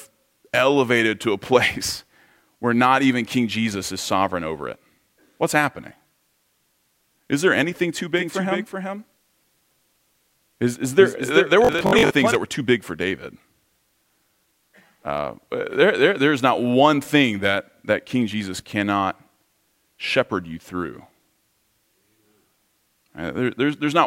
elevated to a place where not even King Jesus is sovereign over it? What's happening? Is there anything too big for him? Is, is there, there were plenty of things that were too big for David. Uh, there, there, there's not one thing that, that King Jesus cannot shepherd you through. Uh, there, there's, there's not